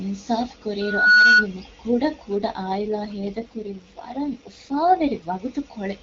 އިންސާފުކުރިއިރު އަހަރެންގެ މި ކުޑަކުޑަ އާއިލާ ހޭދަކުރީ ވަރަށް އުފާވެރި ވަގުތުކޮޅެއް